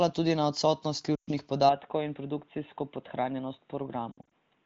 tudi na odsotnost ključnih podatkov in produkcijsko podhranjenost programov.